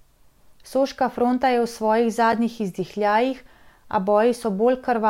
Soška fronta je v svojih zadnjih izdihljajih, a boji so bolj